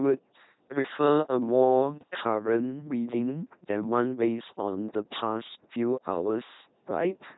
would prefer a more current reading than one based on the past few hours right